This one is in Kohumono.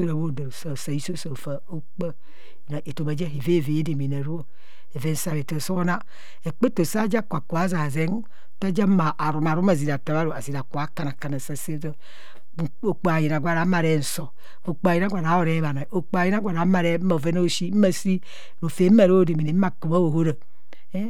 ra bho da ru saa sa iso saa faa okpaa. Etoma je havavaa damana aru bheven so na hekpato saa ja kakuba zaa zeng nta ja humo a rumatum ozira taa re aru azira kube kanakan asaa saa, okpoho ayina gwa araa ma re nsọ okpoho ayina gwa ra ma re bhanai okpoho ayina gwa ma re bhoven ashi ma shi rofem ma ro damana ma ku bha ahora